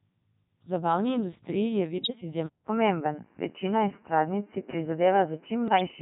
V zabavni industriji je videz izjemno pomemben, večina estradnic si prizadeva za čim mlajši